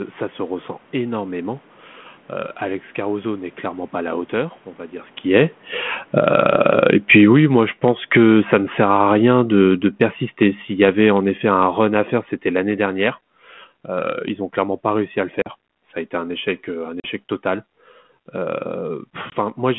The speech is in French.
ça se ressent énormément. Euh, Alex Caruso n'est clairement pas à la hauteur, on va dire ce qui est. Euh, et puis oui, moi je pense que ça ne sert à rien de, de persister. S'il y avait en effet un run à faire, c'était l'année dernière. Euh, ils ont clairement pas réussi à le faire. Ça a été un échec, un échec total. Enfin, moi j'ai